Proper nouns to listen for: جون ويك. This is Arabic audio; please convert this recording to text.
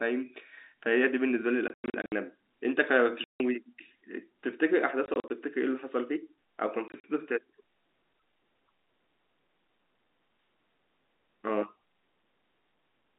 فاهم فهي دي بالنسبه لي الافلام الاجنبي انت ك- في جون ويك تفتكر احداثه او تفتكر ايه اللي حصل فيه او كان قصته بتاع- اه